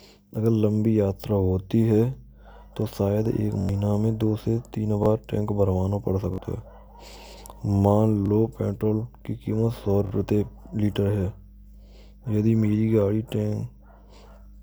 Agar lambi yatra hoti h to shyad ek mahine ma do se teen bar tank bharwana pad skto h. Man lo petrol ki keemat 100 rs prati leter h yadi meri gadi ke tank